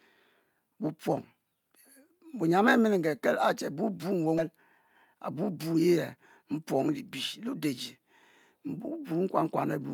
wupuong binyiam e-mmili ge kel e che abu-bu nwe abubu e-he, mpuong libie le odajie, mbubu nkuan nkuan ebu